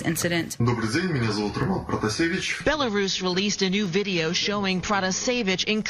incident. Belarus released a new video showing Protasevich in